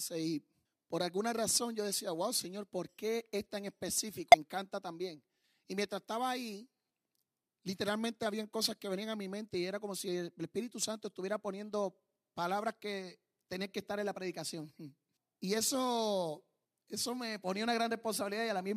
y por alguna razón yo decía, wow, Señor, ¿por qué es tan específico? encanta también. Y mientras estaba ahí, literalmente habían cosas que venían a mi mente y era como si el Espíritu Santo estuviera poniendo palabras que tenían que estar en la predicación. Y eso eso me ponía una gran responsabilidad y a la misma